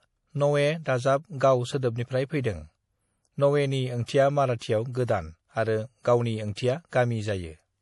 नवे + गाव सोदोबनिफ्राय फैदों, नवेनि ओंथिया मराठीआव गोदान आरो गावनि ओंथिया गामि जायो।"